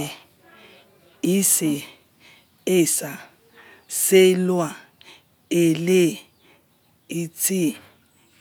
ese, esa, sehlua, efe, echici,